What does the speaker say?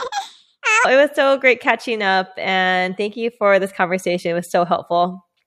well, it was so great catching up, and thank you for this conversation. It was so helpful.